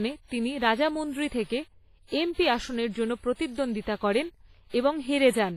তিনি রাজামুন্দ্রি থেকে এমপি আসনের জন্য প্রতিদ্বন্দ্বিতা করেন এবং হেরে যান।